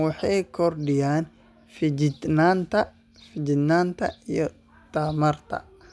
waxay kordhiyaan feejignaanta, feejignaanta, iyo tamarta.